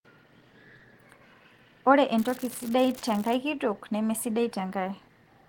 ore entoki sidai tenkae kitok nemesidai tenkae.